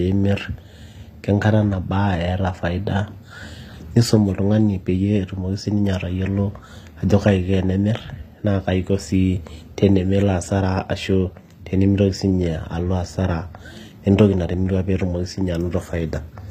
piimirr kenkata nabaa eeta faida[ccs] nisum oltung'ani peyie etumoki sininye atayiolo ajo kaji iko tenemirr naa kaji iko sii tenemelo asara ashu tenimitoki sininye alo asara entoki natimirua peetumoki sininye anoto faida.